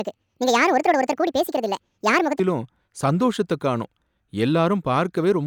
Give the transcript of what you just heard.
இருக்கு. நீங்க யாரும் ஒருத்தரோட ஒருத்தர் கூடிபேசிக்கிறது இல்ல, யார் முகத்திலும் சந்தோஷத்த காணோம், எல்லாரும் பார்க்கவே